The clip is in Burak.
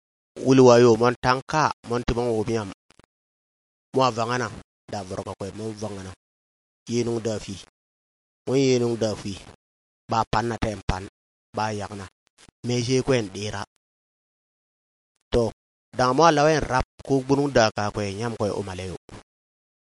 wulwa yo mon taŋ kaa mon timon wub nyam, mwa vanghana da voro kakwe mon vanghana ye nung dafui mon ye nung da fui ba panna ten pan ɓa yakna meshe kwen ɗira, to daŋ mwa lauwe rab ko gbuynung da kaa kwe nyam kwe umale yo,